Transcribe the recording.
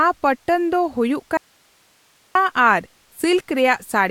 ᱟ ᱯᱚᱴᱴᱚᱱ ᱫᱚ ᱦᱩᱭᱩᱜ ᱠᱟᱱᱟ ᱟᱨ ᱥᱤᱞᱠ ᱨᱮᱭᱟᱜ ᱥᱟᱹᱲᱤ